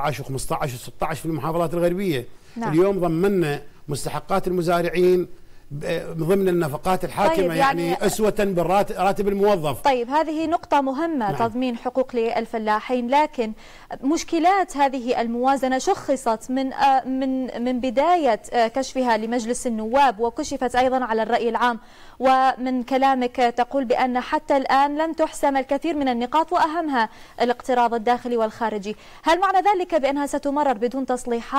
و15 و16 في المحافظات الغربية نعم. اليوم ضمننا مستحقات المزارعين من ضمن النفقات الحاكمه طيب يعني, يعني اسوه بالراتب الموظف. طيب هذه نقطه مهمه نعم. تضمين حقوق للفلاحين لكن مشكلات هذه الموازنه شخصت من آه، من من بدايه آه، كشفها لمجلس النواب وكشفت ايضا على الراي العام ومن كلامك تقول بان حتى الان لم تحسم الكثير من النقاط واهمها الاقتراض الداخلي والخارجي، هل معنى ذلك بانها ستمرر بدون تصليحات